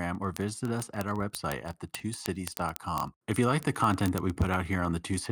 or visit us at our website at thetwocities.com. If you like the content that we put out here on the Two Cities